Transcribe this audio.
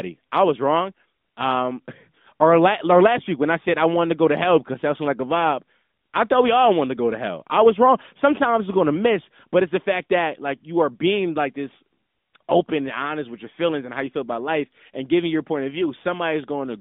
Cudi. I was wrong. Um, or, la- or last week when I said I wanted to go to hell because that was like a vibe. I thought we all wanted to go to hell. I was wrong. Sometimes it's going to miss, but it's the fact that like you are being like this open and honest with your feelings and how you feel about life and giving your point of view, somebody's going to